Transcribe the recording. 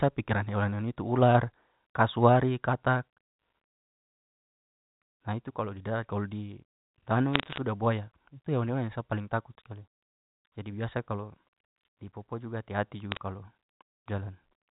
sa pikiran hewan-hewan yang itu, ular, kasuari, katak. Ha, itu kalau di darat. Kalau di danau itu sudah, buaya. Itu hewan-hewan yang sa paling takut sekali. Jadi biasa kalau di papua juga hati-hati juga kalau jalan.